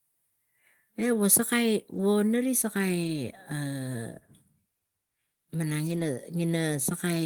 e wo sakai gi o wo nari Sakai malang ina, sakai